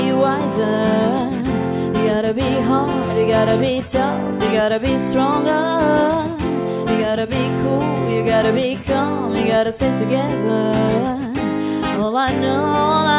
wiser. You gotta be hard. You gotta be tough. You gotta be stronger gotta be cool, you gotta be calm, you gotta stay together. All I know, all I